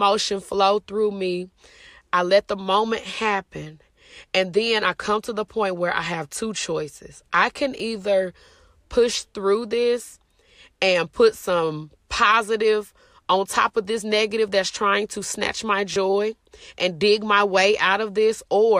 emotion flow through me. I let the moment happen and then I come to the point where I have two choices. I can either push through this and put some positive on top of this negative that's trying to snatch my joy and dig my way out of this, or